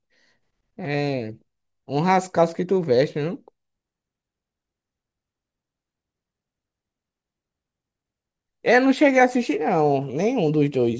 É, um rascalho que tu veste, não? Eu não cheguei a assistir, não. Nenhum dos dois.